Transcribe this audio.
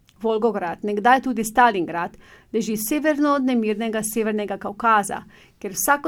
Volgograd, nekdaj tudi Stalingrad, leži severno od nemirnega Severnega Kavkaza, kjer